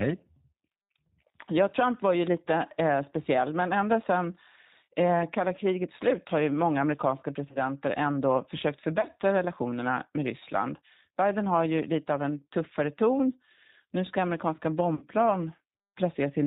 hej! Ja, Trump var ju lite eh, speciell, men ända sedan eh, kalla krigets slut har ju många amerikanska presidenter ändå försökt förbättra relationerna med Ryssland. Biden har ju lite av en tuffare ton. Nu ska amerikanska bombplan placeras i